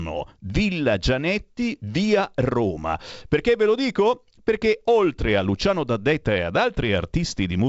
Villa Gianetti, via Roma. Perché ve lo dico? perché oltre a Luciano Daddetta e ad altri artisti di